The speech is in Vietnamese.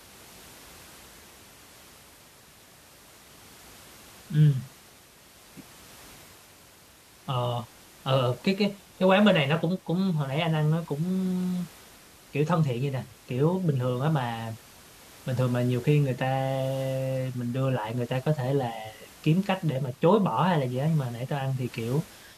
ừ ờ ờ cái cái cái quán bên này nó cũng cũng hồi nãy anh ăn nó cũng kiểu thân thiện vậy nè kiểu bình thường á mà bình thường mà nhiều khi người ta mình đưa lại người ta có thể là kiếm cách để mà chối bỏ hay là gì đó nhưng mà hồi nãy tao ăn thì kiểu